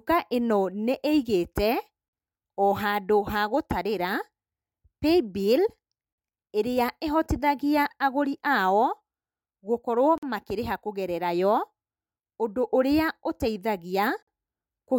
nduka ĩno nĩĩigĩte ohandũ hagũtarĩra, paybill ĩrĩa ĩhotithagia agũri ayo gũkorwo makĩrĩha kũgerera yo, ũndũ ũrĩa ũtaithagia